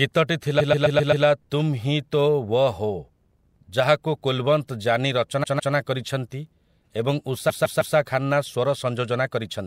ଗୀତଟି ଥିଲା ତୁମ୍ ହି ତୋ ଓ୍ୱ ହୋ, ଯାହାକୁ କୁଲୱନ୍ତ ଜାନୀ ରଚନା କରିଛନ୍ତି ଏବଂ ଉଷା ଖାନ୍ନା ସ୍ୱର ସଂଯୋଜନା କରିଛନ୍ତି